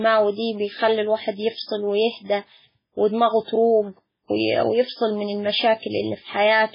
دي بيخلي الواحد يفصل ويهدا ودماغه تروق و يفصل من المشاكل اللي في حياته